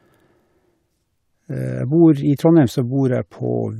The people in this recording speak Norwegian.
jeg bor I Trondheim så bor jeg på